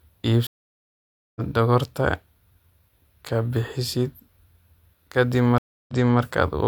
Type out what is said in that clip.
Iibso dhogorta ka bixisid ka dib markaad